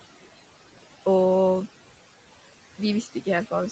Og vi visste ikke helt hva vi